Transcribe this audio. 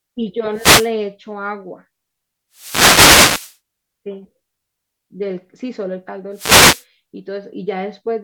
y yo no le echo agua, ¿sí? Del, sí, solo el caldo del pollo y todo eso, y ya después